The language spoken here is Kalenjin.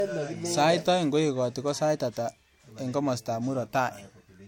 Sait aeng ngoekati ko sait ata eng komostab murop tai